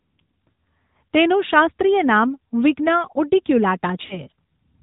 તેનું શાસ્ત્રીય નામ વિગ્ના ઉડીક્યુલાટા